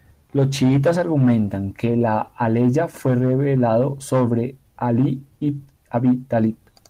Los chiitas argumentan que la aleya fue revelado sobre Ali ibn Abi Talib.